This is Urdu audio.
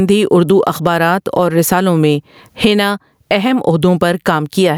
سندھی اردو اخبارات اور رسالوں میں ہینا اہم عہدوں پر کام کیا